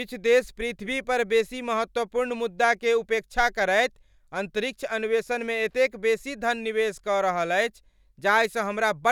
किछु देश पृथ्वी पर बेसी महत्वपूर्ण मुद्दाकेँ उपेक्षा करैत अन्तरिक्ष अन्वेषणमे एतेक बेसी धन निवेश कऽ रहल अछि जाहिसँ हमरा